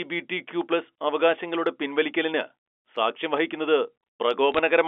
LGBTQ plus അവകാശങ്ങളുടെ പിൻവലിക്കലിന് സാക്ഷ്യം വഹിക്കുന്നത് പ്രകോപനകരമാണ്.